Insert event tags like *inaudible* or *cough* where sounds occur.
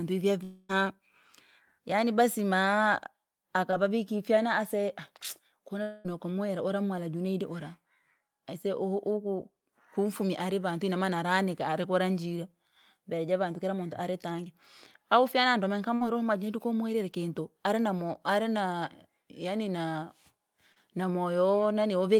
vandu vyeviha, yaani basi maa akavaviki fyana aseye aaha, *noise* koninademire nokamuwina ura mwamwala junaidi ura. Aisee uhu- uku kumfumya ari vantwi, inamaana aranika ari kura njira, mbere javantu kira muntu aritange, au fyanandome nkamuwire ura mwamwala kowamuwirire kintu, ari namo arina! Yaani naa moyo wonanii wovika